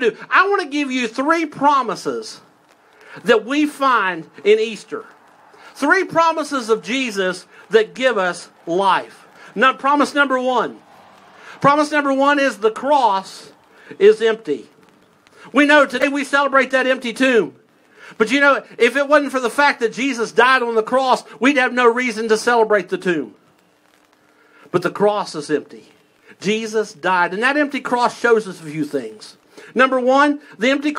to do I want to give you three promises that we find in Easter. Three promises of Jesus that give us life. Now, promise number one. Promise number one is the cross is empty. We know today we celebrate that empty tomb. But you know, if it wasn't for the fact that Jesus died on the cross, we'd have no reason to celebrate the tomb. But the cross is empty. Jesus died. And that empty cross shows us a few things. Number one, the empty